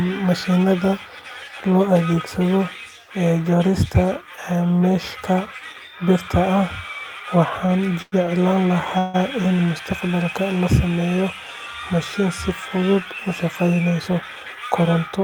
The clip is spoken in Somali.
mashiinnada loo adeegsado jarista mesh-ka birta ah, waxaan jeclaan lahaa in mustaqbalka la sameeyo mashiin si fudud u shaqeynaya, koronto